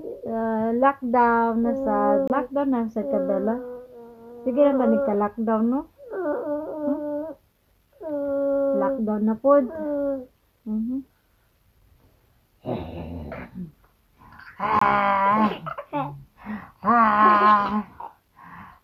lockdown na sa lockdown na sa kadala. Sige lang ka lockdown no? Down na pod. Ah. Mm-hmm. Ah.